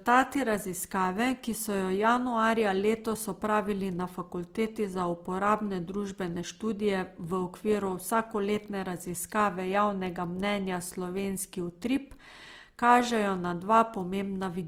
Rezultati raziskave, ki so jo januarja letos opravili na fakulteti za uporabne družbene študije v okviru vsakoletne raziskave javnega mnenja Slovenski utrip, kažejo na dva pomembna